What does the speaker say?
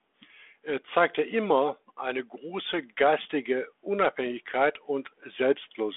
Er zeigte immer eine große geistige Unabhängigkeit und Selbstlosigkeit.